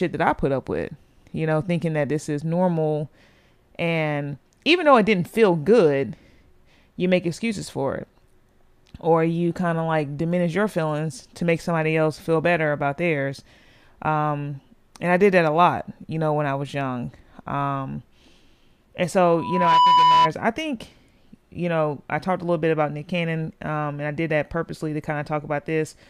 shit that I put up with, you know, thinking that this is normal, and even though it didn't feel good, you make excuses for it or you kind of like diminish your feelings to make somebody else feel better about theirs. Um, and I did that a lot, you know, when I was young. Um, and so, you know, I think it matters. I think, you know, I talked a little bit about Nick Cannon, um, and I did that purposely to kind of talk about this.